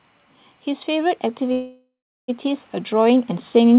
his favourite activities are drawing and singing with them